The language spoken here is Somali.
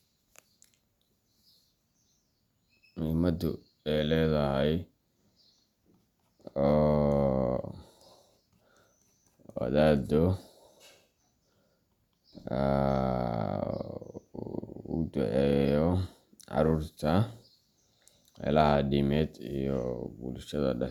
Muhiimaddu ay ledahay oo wadaaddu uga duceeyo carruurta meelaha diimeed iyo bulshada